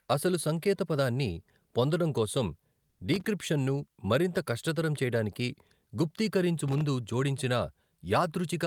అసలు సంకేతపదాన్ని పొందడం కోసం డిక్రిప్షన్ను మరింత కష్టతరం చేయడానికి గుప్తీకరించు ముందు జోడించిన యాదృచ్ఛిక